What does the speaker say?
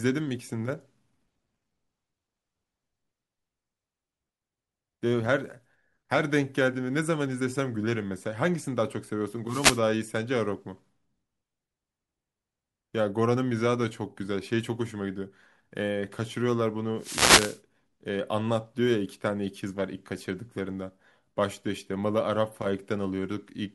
İzledin mi ikisini de? E, Her her denk geldiğimde ne zaman izlesem gülerim mesela. Hangisini daha çok seviyorsun? Goro mu daha iyi sence Arok mu? Ya Gora'nın mizahı da çok güzel. Şey çok hoşuma gidiyor. Ee, kaçırıyorlar bunu işte e, anlat diyor ya iki tane ikiz var ilk kaçırdıklarında. Başlıyor işte malı Arap Faik'ten alıyorduk. İlk